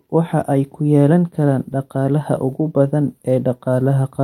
waxa ay ku yeelan karaan dhaqaalaha ugu badan ee dhaqaalaha